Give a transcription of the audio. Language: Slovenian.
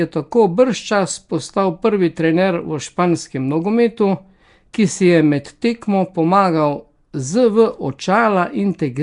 je tako bržčas postal prvi trener v španskem nogometu, ki si je med tekmo pomagal z v očala